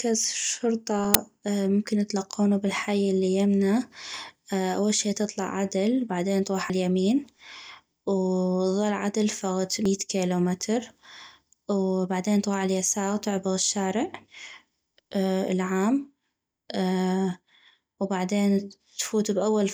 مركز شرطة ممكن تلقونو بالحي الي يمنا اول شي تطلع عدل بعدين تغوح عل يمين وظل عدل فغد ميت كيلومتر و بعدين تغوح عل يساغ تعبغ الشارع العام وبعدين تفوت باول